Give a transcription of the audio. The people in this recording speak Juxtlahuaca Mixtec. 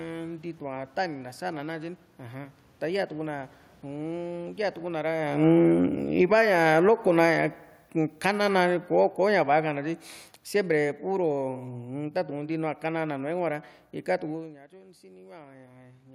ntitu´a tani´na sa´na nakatye ni aja ta yaa tuku na u-n yatukuna ra u-m iva ña loko na uu´kanana kò´o ña va´a ka´na tyi siempre puro u´tatu´n a kanana nù´e hua ra ikatuku tyo siniñu´a